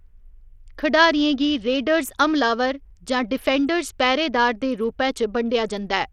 खडारियें गी रेडर्स हमलावर जां डिफेंडर्स पैह्‌‌रेदार दे रूपै च बंडेआ जंदा ऐ।